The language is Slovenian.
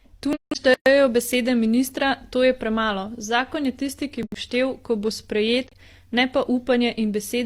Tu ne štejejo besede ministra, to je premalo, zakon je tisti, ki bo štel, ko bo sprejet, ne pa upanje in besede,